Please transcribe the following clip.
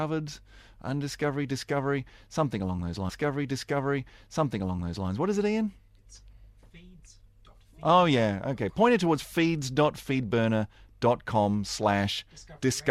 Undiscovery? Discovery? Something along those lines. What is it, Ian? Oh, yeah. Okay. Point it towards feeds.feedburner.com slash discovery